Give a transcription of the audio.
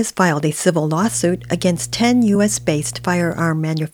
has filed a civil lawsuit against 10 U.S. based firearm